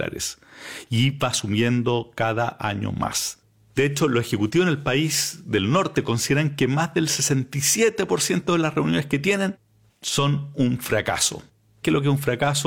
dólares y va sumiendo cada año más. De hecho, los ejecutivos en el país del norte consideran que más del 67% de las reuniones que tienen son un fracaso. ¿Qué es lo que es un fracaso?